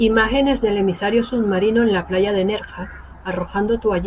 imágenes del emisario submarino en la playa de Nerja arrojando